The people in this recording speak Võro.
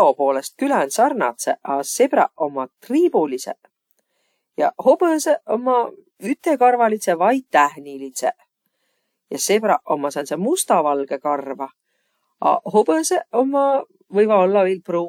poolõst küländ sarnadsõq. A sebräq ommaq triibulisõq ja hobõsõq ommaq ütekarvalidsõq vai tähnilidseq. Ja sebräq ommaq sääntseq mustavalgõ karva, a hobõsõq ommaq võivaq ollaq viil